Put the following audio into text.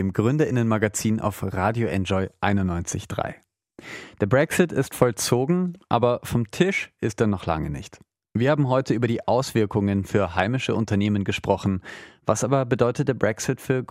dem Gründerinnenmagazin auf Radio Enjoy 91.3. Der Brexit ist vollzogen, aber vom Tisch ist er noch lange nicht. Wir haben heute über die Auswirkungen für heimische Unternehmen gesprochen. Was aber bedeutet der Brexit für